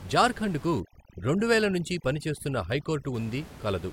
జార్ఖండ్ కు రెండు వేల నుంచి పనిచేస్తున్న హైకోర్టు ఉంది కలదు.